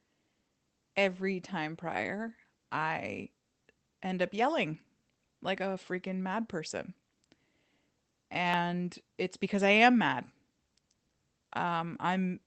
every time prior, I end up yelling like a freaking mad person. And it's because I am mad. Um, I'm